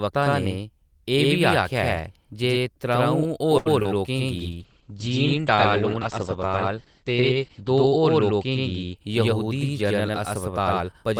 प्रवक्ता ने एह् बी आखेआ ऐ जे त्र'ऊं होर लोकें गी जीन-टालोन अस्पताल ते दो होर लोकें गी यहूदी जनरल अस्पताल